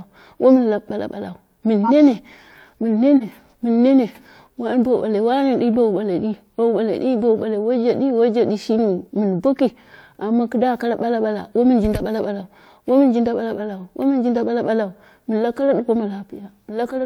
wo mun lab bala balau. Mun nene, mun nene, mun nene, wan bale wunduwoi dim wu, bo mu bale me woije di shimiu min boki. Amma kidu bala bala womin jinda bala balau, wa min jinda bala balau mun lab kara duko ma lapiya, mun lab kara